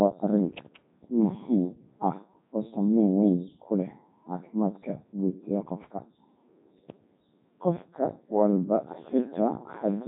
waa arrin muhiim ah oo saameyn weyn ku leh caafimaadka guud ee qofka. Qof walba, xitaa haddii